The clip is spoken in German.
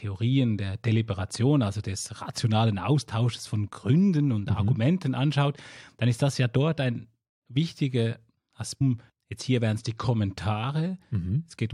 Theorien der Deliberation, also des rationalen Austausches von Gründen und mhm. Argumenten anschaut, dann ist das ja dort ein wichtiger Aspekt, um Jetzt hier wären es die Kommentare. Mhm. Es geht